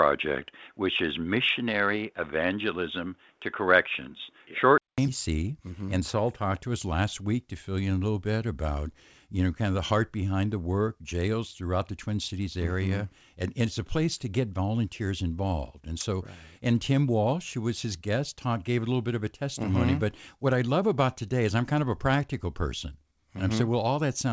project, which is missionary evangelism to corrections. Yes. Short name MEC. Mm-hmm. And Saul talked to us last week to fill you in a little bit about you know kind of the heart behind the work, jails throughout the Twin Cities area, mm-hmm. and, and, it's a place to get volunteers involved. And so, right. and Tim Walsh, who was his guest, taught gave a little bit of a testimony. Mm-hmm. But what I love about today is I'm kind of a practical person. Mm-hmm. And I well, all that sounds